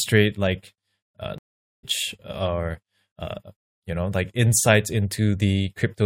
demonstrate like uh, knowledge or uh, you know like insights into the crypto